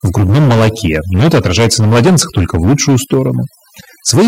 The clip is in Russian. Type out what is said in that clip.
в грудном молоке, но это отражается на младенцах только в лучшую сторону. Свои